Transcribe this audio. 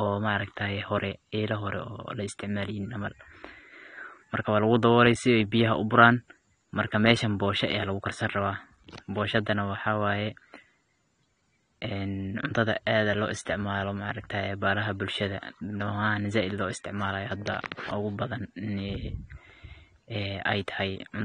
oo maaragtaye horee elaa horee oo aan laisticmalenin camal. Marka walagu dawoole si eey biyahaa uburaan markaa meshaan booshaa ayaa lagu karsani rawaa. Boshadaa nah waxaa waye cuntadaa aadka loisticmalo maaragtaye baraha bulshadaa nocyaha zaaid loisticmalayo waxa ubadhaan een eeytahay